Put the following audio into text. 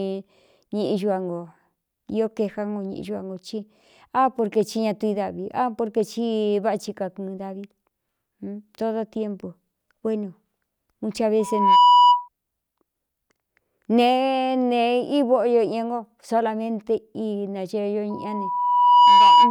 ñiꞌi ñua nō īó kaējá ngo ñiꞌi ñú a ngō cí á porqe tí ña tu i davi á porqē thí váꞌchi kakɨ̄ꞌɨn davi todo tiépu vénu un chave se ne nēe nēe ívóꞌo yo iña ngo solamente i naxeyo ñꞌñá ne nta